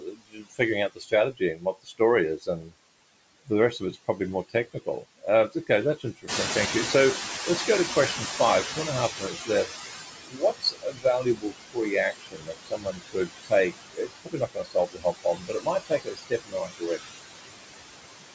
it? Just figuring out the strategy and what the story is and the rest of it's probably more technical. Uh, okay, that's interesting. Thank you. So let's go to question five. Two and a half minutes left. What's a valuable free action that someone could take? It's probably not going to solve the whole problem, but it might take it a step in the right direction.